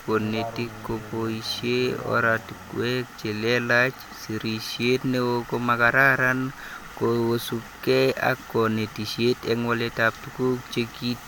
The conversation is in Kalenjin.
konetik koboishee oratiwek chelelach, serishet neo komakararan kosubke ak konetishet eng waletab tuguk chekitesyi